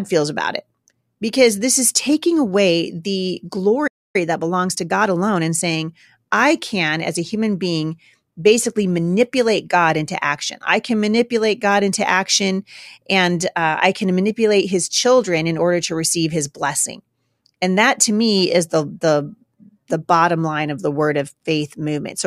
feels about it. Because this is taking away the glory that belongs to God alone and saying, I can as a human being basically manipulate God into action. I can manipulate God into action and uh, I can manipulate his children in order to receive his blessing. And that to me is the the the bottom line of the word of faith movement. So